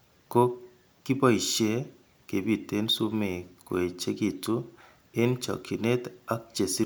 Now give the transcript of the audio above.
ko kiboisie kebiteen sumeek koechekitu eng' chokchinet ak chesiru